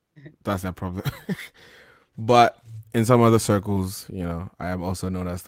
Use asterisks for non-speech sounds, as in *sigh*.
that's their problem. *laughs* but in some other circles, you know, I am also known as the